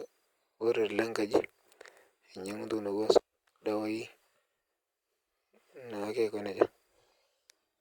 iltung'ana lenkji ayaki sukarini neori naa Aiko nejia